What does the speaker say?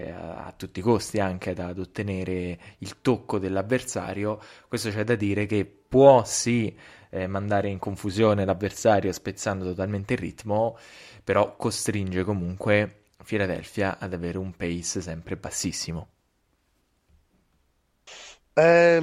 a, tutti i costi anche ad, ad ottenere il tocco dell'avversario questo c'è da dire che può sì eh, mandare in confusione l'avversario spezzando totalmente il ritmo, però costringe comunque Philadelphia ad avere un pace sempre bassissimo.